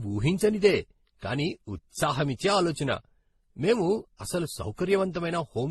ఊహించనిదే కానీ ఉత్సాహమిచ్చే ఆలోచన! మేము అసలు సౌకర్యవంతమైన హోమ్